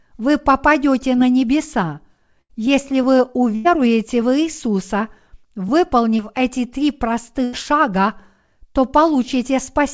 вы попадете на небеса. Если вы уверуете в Иисуса, выполнив эти три простых шага, то получите